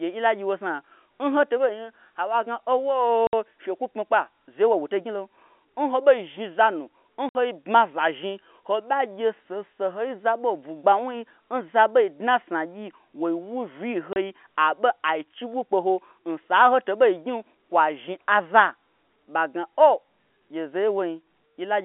gye alagyiwosna n hoto bei nyim hawo ai gna ouwo-o-o fye kwu pmikpa zeye nwonyi woto gnyilom. N ho ɓei zhni zanu nhoi bma za zhni hoɓa gye sahosahoi zaɓo n bwugba wnui n za ɓei dna n snagyi woi wuvyii n hoi aiɓe ai chi ɓui kpe ho nsa n hoto ɓei gnyim kwazhni aza ɓa gna o gye zeye nwoin yila